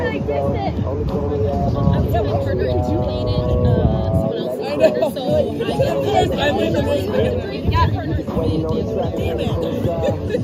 Nope. Uh,